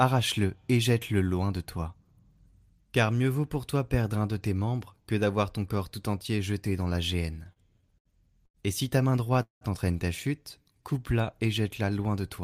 arrache-le et jette-le loin de toi. Car mieux vaut pour toi perdre un de tes membres que d'avoir ton corps tout entier jeté dans la géhenne. Et si ta main droite entraîne ta chute, coupe-la et jette-la loin de toi.